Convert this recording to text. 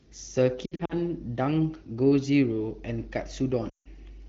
Sekihan Dangojiru and Katsudon